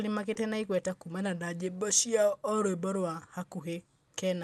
nĩmagĩte na igweta kumana na nyĩmbo ciao oho rwimbo rwa "Gakũhi kena